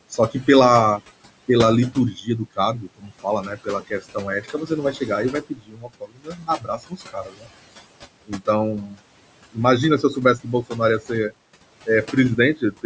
Só que pela, pela liturgia do cargo, como fala, né, pela questão ética, você não vai chegar e vai pedir um autógrafo, né, dar abraço nos caras, né? Então, imagina se eu soubesse que Bolsonaro ia ser é, presidente, eu